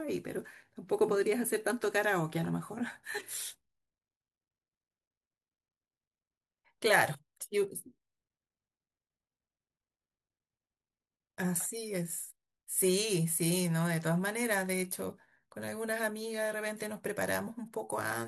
ahí, pero tampoco podrías hacer tanto karaoke a lo mejor. Claro, sí, Así es. Sí, sí, no, de todas maneras. De hecho, con algunas amigas de repente nos preparamos un poco antes